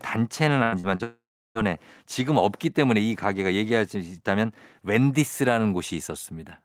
단체는 아니지만 저도 예전에 지금 없기 때문에 이 가게가 얘기할 수 있다면 웬디스라는 곳이 있었습니다.